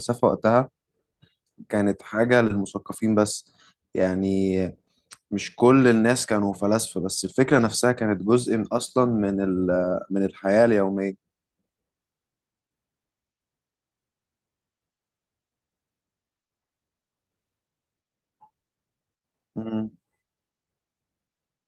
الفلسفة وقتها كانت حاجة للمثقفين بس يعني مش كل الناس كانوا فلاسفة بس الفكرة نفسها كانت جزء من اصلا من ال- من الحياة اليومية مم.